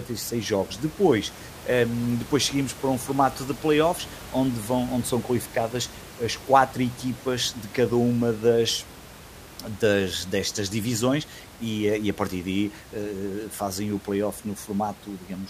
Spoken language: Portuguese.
56 jogos. Depois, um, depois seguimos para um formato de playoffs, onde, vão, onde são qualificadas as quatro equipas de cada uma das das, destas divisões e, eh, e, a partir daí uh, fazem o playoff no formato, digamos,